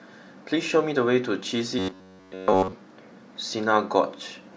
please show me the way to Chesed El Synagogue